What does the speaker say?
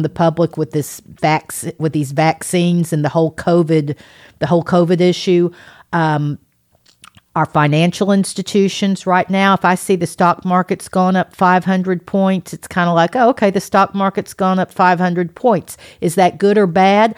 the public with this vac- with these vaccines and the whole COVID, the whole COVID issue. Um, our financial institutions right now, if I see the stock market's gone up 500 points, it's kind of like, oh, okay, the stock market's gone up 500 points. Is that good or bad?